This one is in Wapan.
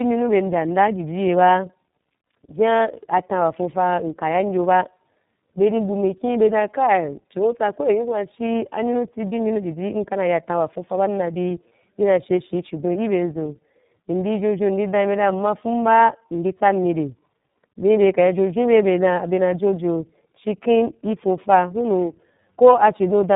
nyunu be mbyam ndam i jiji ye ba jia a tam wa fuufa nka ya ki yo ba, be ri mpu mikin be dan kai chindo ku tsa bye dan ko wende nyunu ku na chi anyunu te tsibi anyunu jiji nka naya atan wa fuufa nna bi i na sha shi chindo i bye ndzu ndi vyou vyou ndi don yi ba dan nma fum ba ndi tsani rai, bye ka i i bye be dam be na jojo chi kini fuufa hunu ko chidon